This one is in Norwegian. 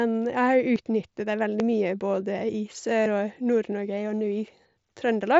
Men jeg har utnyttet det veldig mye både i Sør- og Nord-Norge og nå i Trøndelag.